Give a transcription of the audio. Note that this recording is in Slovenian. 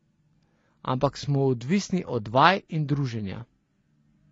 Ampak smo odvisni od vaj in druženja.